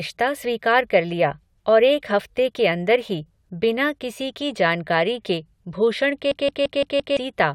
रिश्ता स्वीकार कर लिया, और एक हफ़्ते के अंदर ही, बिना किसी की जानकारी के, भूषण के सीता,